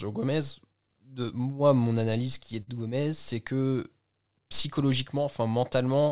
Joe Gomez. De, moi, mon analyse qui est de Gomez, c'est que psychologiquement, enfin mentalement,